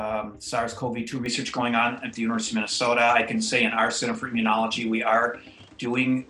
um, SARS-CoV-2 research going on at the University of Minnesota. I can say in our Center for Immunology, we are doing,